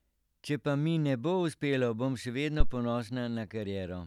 Če pa mi ne bo uspelo, bom še vedno ponosna na kariero.